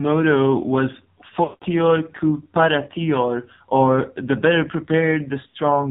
motto was "Fortior quo paratior" or "The better prepared, the stronger".